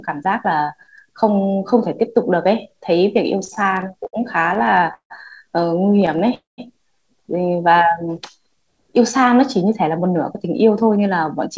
cảm giác là không không thể tiếp tục được ấy. Thấy việc yêu xa nó cũng khá là ờ, nguy hiểm ấy. Ừ, Và yêu xa nó chỉ như thể là một nửa của tình yêu thôi nên là bọn